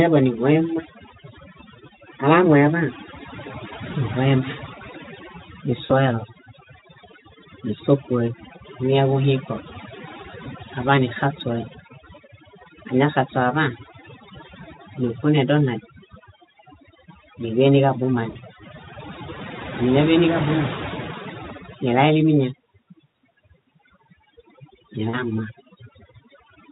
áñaḃanihoyen mma. Alamue aḃaan, níhoyen mma, nisuelo, nísopue, níhuyẽ kuhĩĩko, aḃanixaśue, añaxaśuaḃaan, nikunẽhedoɭaĩ níḃeniġabumali. Ámiñaḃeniġabuma, nilailimiña, nilamma,